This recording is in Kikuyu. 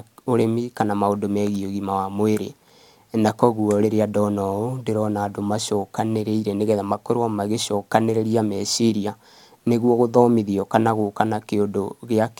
ũrĩmi, kana maũndũ megiĩ ũgima wa mwĩrĩ. Na koguo rĩrĩa ndona ũũ ndĩrona andũ macokanĩrĩire, nĩgetha makorwo magĩcokanĩrĩria meciria nĩguo gũthomithio, kana gũka na kĩũndũ gĩa